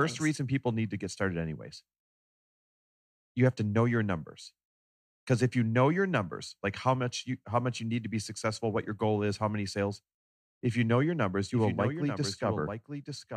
First things. reason people need to get started, anyways, you have to know your numbers. Because if you know your numbers, like how much you how much you need to be successful, what your goal is, how many sales, if you know your numbers, you will likely discover